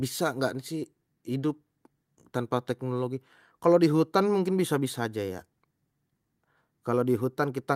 bisa nggak sih hidup tanpa teknologi kalau di hutan mungkin bisa-bisa aja ya, kalau di hutan kita